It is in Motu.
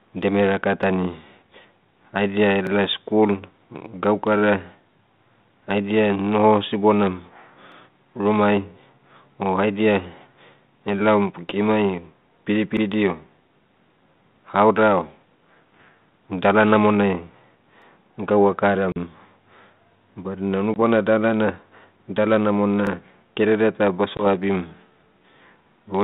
deme rakatani. Haidia ela school, gaukara, haidia noho sibonam, rumai. O haidia, elaom kimai o pidipidi o, haoda o. Dala namonai, gau akaram, badina unubana dalana, dala namona, kerere ta baso abim, oi